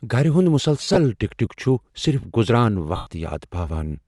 گرِ ہُند مُسلسل ٹِکٹِك چھُ صرف گُزران وقت یاد پاوان ۔